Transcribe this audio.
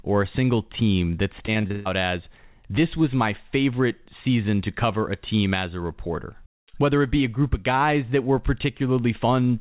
or a single team that stands out as this was my favorite season to cover a team as a reporter? Whether it be a group of guys that were particularly fun